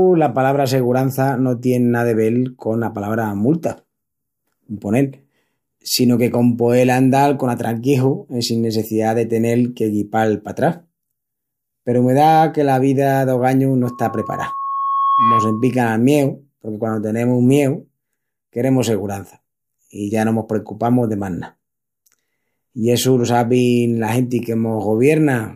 la palabra segurança no tien ná de vel cona palabra multa, un ponel, sino que con poel andal con atranquiju en sin nesseciá de tenel que guipal patrás. Peru me da que la vida d'ogañu no está aprepará. Mos empican al mieu porque quandu tenemus mieu queremus segurança i ya no mos precupamus de más ná. I essu lo sabin la genti que mos govierna.